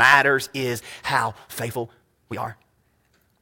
matters is how faithful we are?